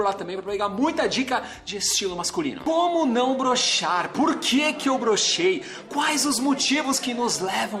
lá também para pegar muita dica de estilo masculino. Como não brochar? Por que que eu brochei? Quais os motivos que nos levam